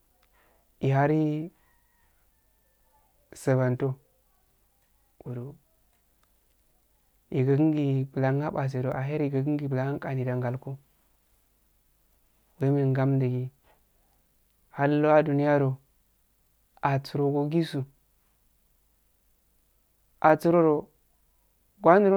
ehari subanttoh isugigingi bullah apagaso ahher igigingi bulan nanni ngalkka wemo ngamddu gi hal nowa duniya do atgiroge djisu asturo dohahal miron